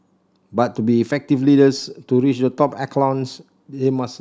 but to be effective leaders to reach the top echelons they must